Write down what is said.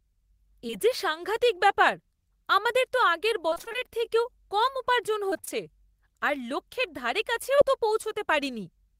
এ যে সাঙ্ঘাতিক ব্যাপার! আমাদের তো আগের বছরের থেকেও কম উপার্জন হচ্ছে, আর লক্ষ্যের ধারেকাছেও তো পৌঁছতে পারিনি!